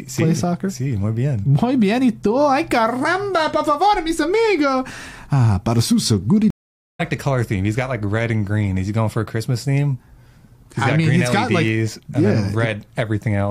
sí, sí, play soccer. Sí, muy bien. Muy bien y tú. Ay, caramba, por favor, mis amigos. Ah, I like the color theme. He's got like red and green. Is he going for a Christmas theme? He's got I mean, green he's LEDs got like, and yeah, then red everything else